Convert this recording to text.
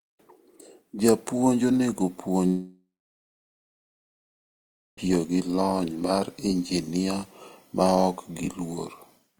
Jopuonj onego opuonj tiyo gi lony mar injinia maok giluor.